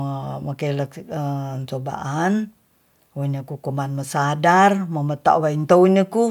cobaan wenyeku kuman masadar memeto'waintou nyeku